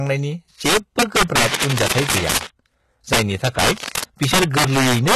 खारलांनायनि जेबो गोब्राब उनजाथाय गैया, जायनि थाखाय बिसोर गोरलैयैनो